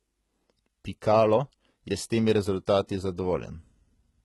Pikalo je s temi rezultati zadovoljen.